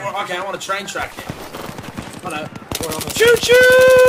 okay. i want a train track here. Oh Choo choo!